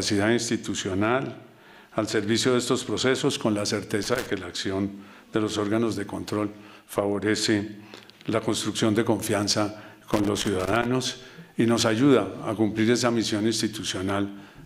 capacidad institucional al servicio de estos procesos con la certeza de que la acción de los órganos de control favorece la construcción de confianza con los ciudadanos y nos ayuda a cumplir esa misión institucional